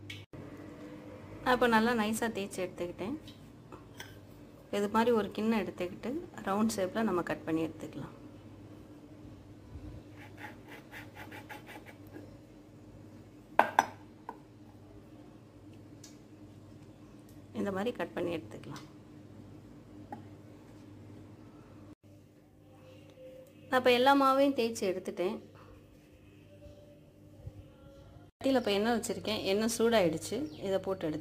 நான் இப்போ நல்லா நைஸாக தேய்ச்சி எடுத்துக்கிட்டேன் இது மாதிரி ஒரு கிண்ணம் எடுத்துக்கிட்டு ரவுண்ட் ஷேப்பில் நம்ம கட் பண்ணி எடுத்துக்கலாம் இந்த மாதிரி கட் பண்ணி எடுத்துக்கலாம் நான் இப்போ எல்லா மாவையும் தேய்ச்சி எடுத்துட்டேன் கட்டியில் இப்போ எண்ணெய் வச்சுருக்கேன் எண்ணெய் சூடாகிடுச்சு இதை போட்டு